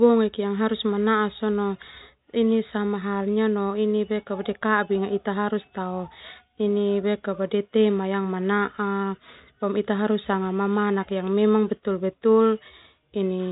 yang harus mana'a sona ini sama halnya no harus tao tema mana'a mamanak yang memang betul-betul ini